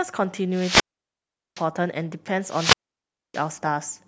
continuity important and depends starts